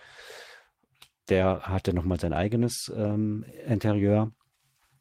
der hatte nochmal sein eigenes ähm, Interieur.